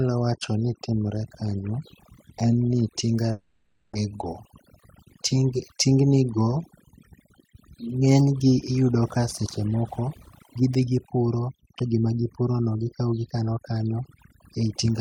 wacho ni timre kenyo en ni tinga rego. Ting tingni go ng'eny gi iyudo ka seche moko gidhi gipuro to gima gipuro no gidhi gikawo gikano kanyo. Ei tinga